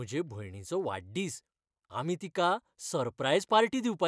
म्हजे भयणीचो वाडदीस. आमी तिका सरप्राईज पार्टी दिवपाचे